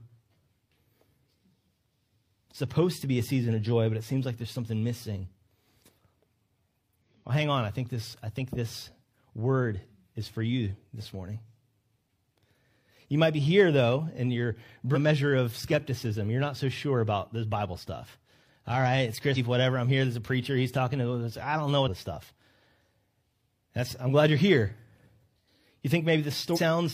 It's supposed to be a season of joy, but it seems like there's something missing. Well, hang on. I think this, I think this word is for you this morning. You might be here, though, and you're a measure of skepticism. You're not so sure about this Bible stuff. All right, it's Christmas Eve, whatever. I'm here. There's a preacher. He's talking to us. I don't know this stuff. That's, I'm glad you're here. You think maybe the story sounds